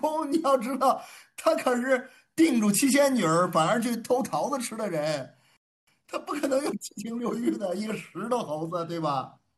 空，你要知道，他可是定住七仙女儿，反而去偷桃子吃的人，他不可能有七情六欲的，一个石头猴子，对吧？